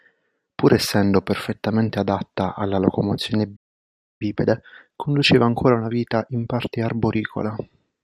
Pur essendo perfettamente adatta alla locomozione bipede, conduceva ancora una vita in parte arboricola.